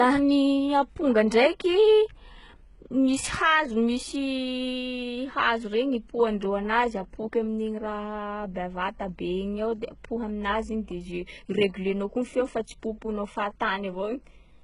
Laha ny amponga ndraiky, misy hazo- misy hazo regny ipohandreo anazy. Apoky amin’igny raha bavata be igny ao de apoha aminazy iny de ze- reglenao koa ny feony fa tsy popohanao fahatany avao io.